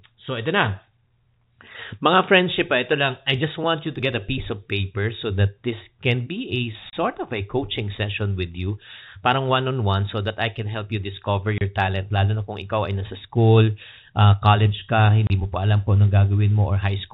So ito na, mga friendship, ah, ito lang. I just want you to get a piece of paper so that this can be a sort of a coaching session with you. Parang one-on-one so that I can help you discover your talent. Lalo na kung ikaw ay nasa school, uh, college ka, hindi mo pa alam kung anong gagawin mo, or high school